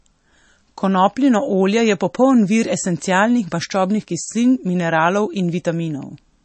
Konopljino olje je popoln vir esencialnih maščobnih kislin, mineralov in vitaminov.